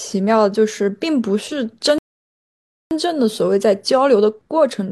奇妙的就是，并不是真正的所谓在交流的过程